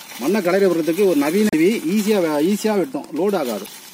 மண்ணை களையில விடுறதுக்கு ஒரு நவீன கருவி ஈஸியாக ஈஸியாக வெட்டும் லோடு ஆகாது